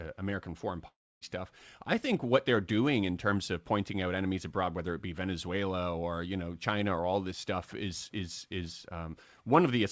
uh, American foreign stuff. I think what they're doing in terms of pointing out enemies abroad, whether it be Venezuela or you know China or all this stuff, is is is um, one of the